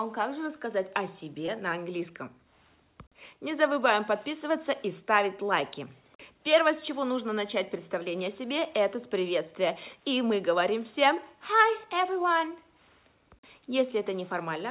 как же рассказать о себе на английском. Не забываем подписываться и ставить лайки. Первое, с чего нужно начать представление о себе, это с приветствия. И мы говорим всем «Hi, everyone!». Если это неформальная